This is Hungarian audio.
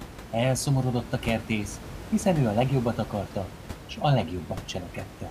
Elszomorodott a kertész, hiszen ő a legjobbat akarta, s a legjobbat cselekedte.